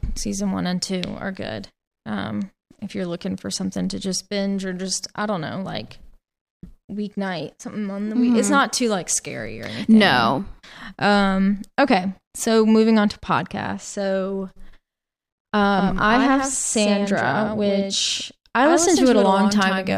season one and two are good. Um, if you're looking for something to just binge or just, I don't know, like weeknight, something on the week. Mm-hmm. It's not too like scary or anything. No. Um, okay. So moving on to podcasts. So um, I have Sandra, which I listened to it a long time